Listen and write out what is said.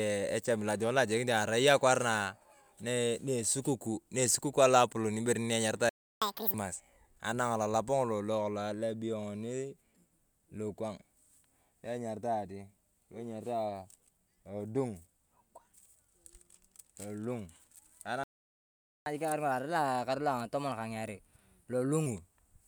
eeh echami loajokon lo kajokinit ayong arai akwaar naa nesukuku ne esukuku alapolon ibere ni enyaritae krismass anak lo lap lo lo ebeyo ngunio louwang. Lo enyaritae lodung